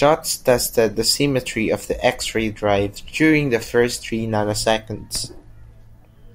shots tested the symmetry of the X-ray drive during the first three nanoseconds.